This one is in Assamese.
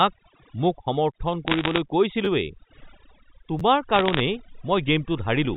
মোক সমৰ্থন কৰিবলৈ কৈছিলোৱেই! তোমাৰ কাৰণেই মই গে'মটোত হাৰিলোঁ!